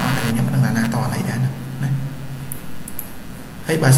អស់តែខ្ញុំមិនដឹងថាណាតអីដែរណាហើយបើស